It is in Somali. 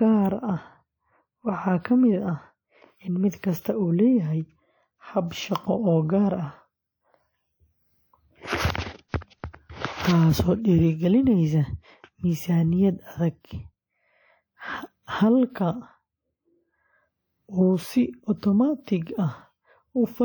gaar ah waxaa kamid ah in mid kasta uu leeyahay hab shaqo oo gaar ah, halka uu si otomaatig ah u